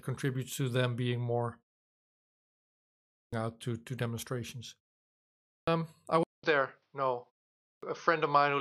contributes to them being more out to to demonstrations. um, I wasn't there. No, a, a, friend of mine who